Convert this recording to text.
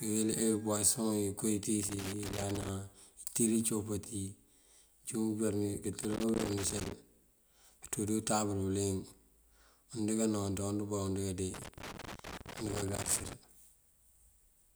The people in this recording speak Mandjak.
buwasoŋ ngí inko intíis iyí ilana tër icopati kanţú uberëmisel kënţú dí untabël bëliyëng. Und kanonţ ondëbá und kandee und kagarësa.